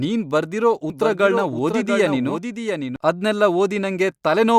ನೀನ್ ಬರ್ದಿರೋ ಉತ್ರಗಳ್ನ ಓದಿದೀಯಾ ನೀನು? ಅದ್ನೆಲ್ಲ ಓದಿ ನಂಗೆ ತಲೆನೋವ್